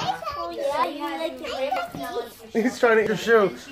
He's trying to your shoe.